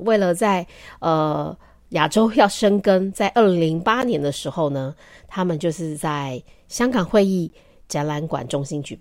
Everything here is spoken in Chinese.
为了在呃亚洲要生根，在二零零八年的时候呢，他们就是在香港会议展览馆中心举